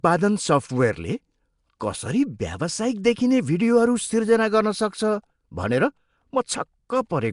सम्पादन सफ्टवेयरले कसरी व्यावसायिक देखिने भिडियोहरू सिर्जना गर्न सक्छ भनेर म छक्क परेको